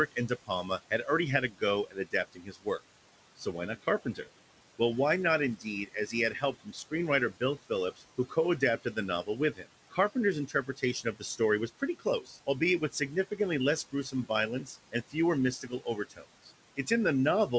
and De Palma had already had a go at adapting his work. So, why not Carpenter? Well, why not indeed, as he had help from screenwriter Bill Phillips, who co adapted the novel with him. Carpenter's interpretation of the story was pretty close, albeit with significantly less gruesome violence and fewer mystical overtones. It's in the novel